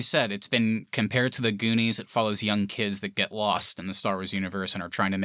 said, it's been compared to the Goonies. It follows young kids that get lost in the Star Wars universe and are trying to